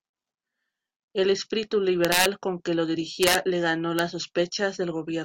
El espíritu liberal con que lo dirigía le ganó las sospechas del gobierno.